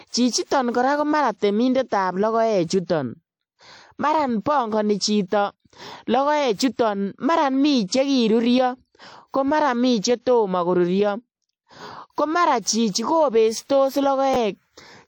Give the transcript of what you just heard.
chichiton koraa komaran temindetab logoechuton maran bongoni chito logoechuton maran mi chekirurio komara mi chetomo korurio, komara chichi kobestos logoek